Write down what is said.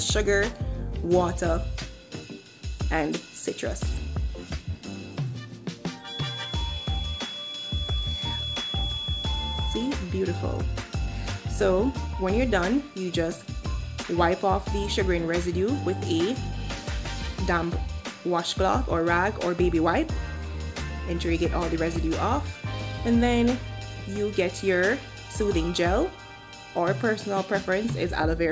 sugar, water, and citrus. See, beautiful. So when you're done, you just wipe off the sugar and residue with a damp washcloth or rag or baby wipe. and you get all the residue off. And then you get your soothing gel or personal preference is aloe